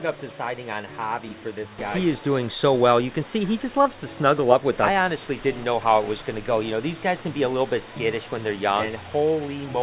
up deciding on Hobby for this guy. He is doing so well. You can see he just loves to snuggle up with us. I honestly didn't know how it was going to go. You know, these guys can be a little bit skittish when they're young, and holy